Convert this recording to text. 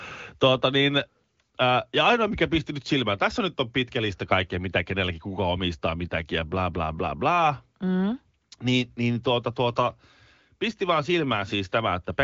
Tuota, niin, ää, äh, ja ainoa, mikä pisti nyt silmään, tässä nyt on pitkä lista kaikkea, mitä kenelläkin, kuka omistaa mitäkin ja bla bla bla bla. Mm. Niin, niin tuota, tuota, pisti vaan silmään siis tämä, että